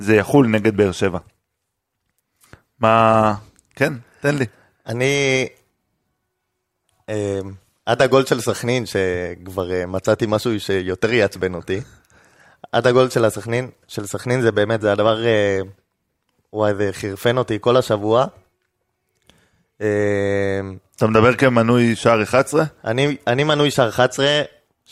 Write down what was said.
זה יחול נגד באר שבע. מה... כן, תן לי. אני... אמ, עד הגול של סכנין, שכבר אה, מצאתי משהו שיותר יעצבן אותי, עד הגול של הסכנין, של סכנין זה באמת, זה הדבר... אה, וואי, זה חירפן אותי כל השבוע. אמ, אתה מדבר כמנוי שער 11? אני, אני מנוי שער 11,